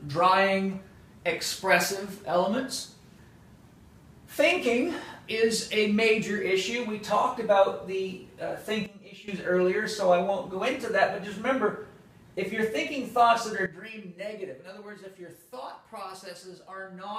drying, expressive elements. Thinking is a major issue. We talked about the uh, thinking issues earlier, so I won't go into that, but just remember, if you're thinking thoughts that are dream negative, in other words, if your thought processes are not